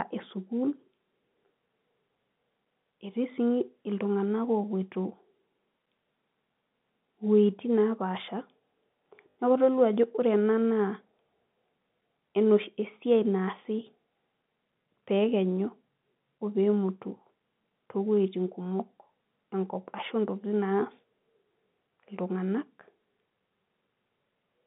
esukuul, etii sii iltunganak oopoito iweujitin nepaasha. neeku kitodolu ajo ore ena naa esiai naasi ,pee ekenyu o peemutu too wuejitin kumok, enkop ashu ntokitin naas iltunganak